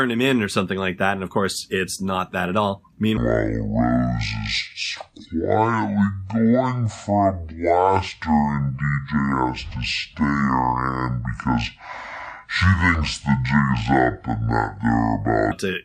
him in or something like that. And of course, it's not that at all. Meanwhile, Rose is quietly going for a blaster, and DJ has to stay her hand because she thinks the jig is up and that they're about to